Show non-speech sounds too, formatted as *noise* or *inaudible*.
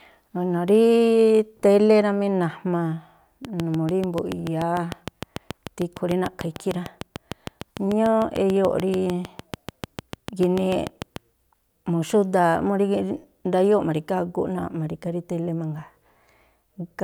Wéno̱, rí télé rá mí, najmaa numuu rí mbu̱ꞌyáá tikhu rí na̱ꞌkha̱ ikhí rá, ñúúꞌ eyóo̱ꞌ rí gi̱nii, mu̱xúdaaꞌ mú rí *unintelligible* ndayóo̱ꞌ ma̱ri̱gá aguꞌ náa̱ꞌ ma̱ri̱gá rí télé mangaa, jngáa̱